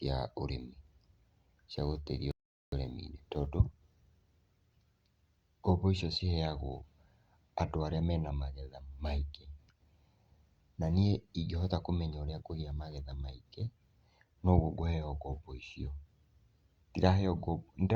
cia ũrĩmi, cia gũteithia ũrĩmi-nĩ, tondũ ngombo ĩcio ciheyagwo andũ arĩa mena magetha maingĩ. Na niĩ ĩngĩhota kũmenya ũria ngugĩa magetha maingĩ noguo ngũheyo ngombo ĩcio. Nĩndĩraheyo ngombo